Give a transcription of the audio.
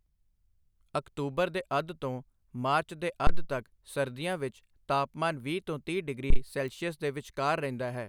October ਦੇ ਅੱਧ ਤੋਂ ਮਾਰਚ ਦੇ ਅੱਧ ਤੱਕ ਸਰਦੀਆਂ ਵਿੱਚ ਤਾਪਮਾਨ ਵੀਹ ਤੋਂ ਤੀਹ ਡਿਗਰੀ ਸੈਲਸੀਅਸ ਦੇ ਵਿਚਕਾਰ ਰਹਿੰਦਾ ਹੈ।